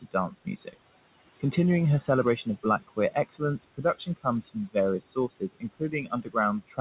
dance music. Continuing her celebration of black queer excellence, production comes from various sources, including underground